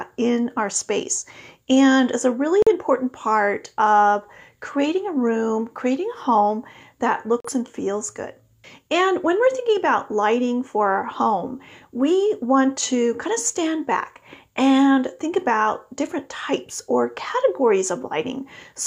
in our space and is a really important part of creating a room, creating a home that looks and feels good. And when we're thinking about lighting for our home, we want to kind of stand back and think about different types or categories of lighting so